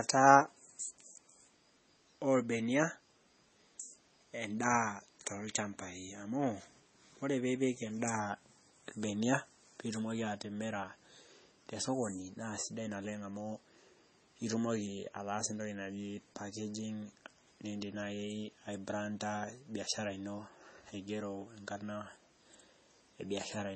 oolbenia endaa toolchambai, amu, ore pee ipik endaa ilbenia, piitumoki atimira te sokoni naa siidai naleng' amu itumoki ataasa entoki naji packaging, nii niindim naaji aibranda biashara ino aigero enkarna e biashara